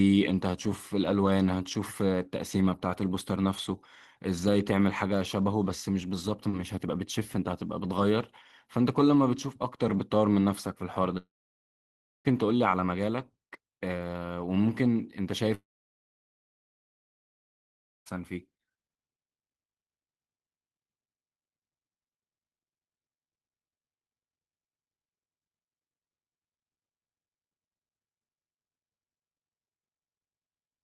دي أنت هتشوف الألوان هتشوف التقسيمة بتاعة البوستر نفسه إزاي تعمل حاجة شبهه بس مش بالظبط مش هتبقى بتشف أنت هتبقى بتغير فأنت كل ما بتشوف أكتر بتطور من نفسك في الحوار ده ممكن تقولي على مجالك آه وممكن انت شايف احسن فيه